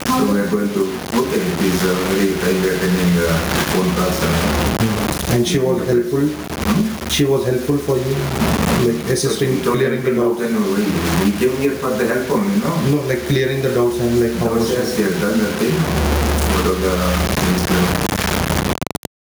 So we are going to, okay, it is uh, very time we are attending uh, phone calls and hmm. And she was helpful? Hmm? She was helpful for you? Uh, like assisting, clearing the doubts? We, we came here for the help only, no? No, like clearing the doubts and like how doubts, she has done that thing. What are the things now?